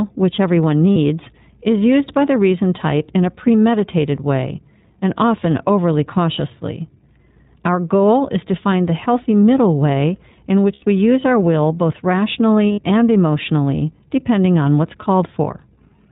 which everyone needs, is used by the reason type in a premeditated way and often overly cautiously. Our goal is to find the healthy middle way in which we use our will both rationally and emotionally, depending on what's called for.